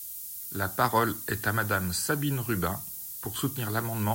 La parole est à Madame Sabine Rubin, pour soutenir l’amendement